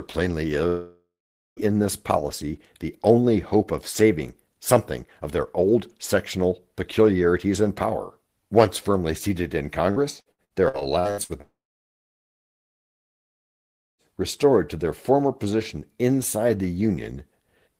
plainly is in this policy the only hope of saving something of their old sectional peculiarities and power. Once firmly seated in Congress, their alliance with restored to their former position inside the Union,